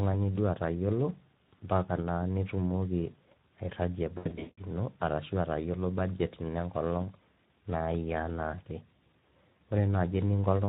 oltung'ani duo atayiolo  mpaka naa nitumoki airragie [cs?budget ino arashu atayiolo budget ino enkolong' nai anaake. Ore nai eninko